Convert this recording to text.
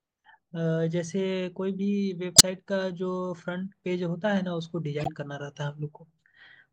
अ, जैसे कोई भी वेबसाइट का जो फ्रंट पेज होता है ना उसको डिजाइन करना रहता है हम लोग को